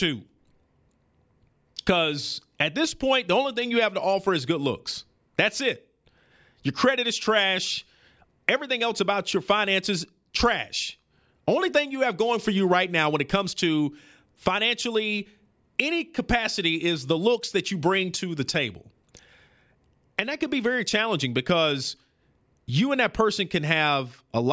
2. Because at this point, the only thing you have to offer is good looks. That's it. Your credit is trash. Everything else about your finances, trash. Only thing you have going for you right now when it comes to financially any capacity is the looks that you bring to the table. And that could be very challenging because you and that person can have a lot